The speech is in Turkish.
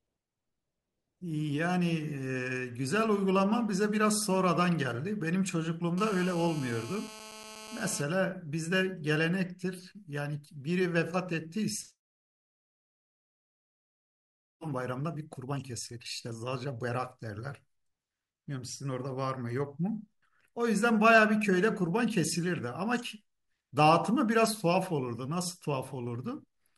Yani e, güzel uygulama bize biraz sonradan geldi. Benim çocukluğumda öyle olmuyordu. Mesela bizde gelenektir. Yani biri vefat ettiyse son bayramda bir kurban kesilir. İşte sadece berak derler. Bilmiyorum sizin orada var mı yok mu? O yüzden bayağı bir köyde kurban kesilirdi. Ama ki- dağıtımı biraz tuhaf olurdu. Nasıl tuhaf olurdu?